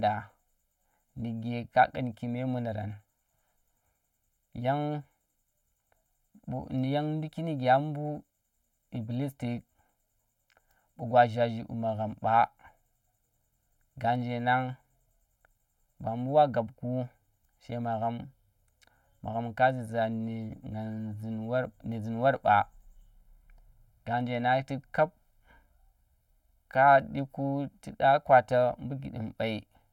nuge ka ƙnaki memunaram, yang mbu, yang nduk nugey mbu lbilis tu̱k ɓu gwa zhazhi ɓu magham ɓa ganje nang ba mbu̱ wa gab ku she magham magham ka zu̱za nyim, nang zun wor, nyin zan warba, ga nje nang tu̱k kap, ka ɗu̱ku tu ɗa kwata mbu giɗɗim ɓai.